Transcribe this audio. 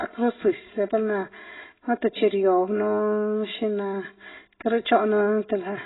ru zëzy, velna nú th chi riob nú, xina, carhë chionu a, nú th lath,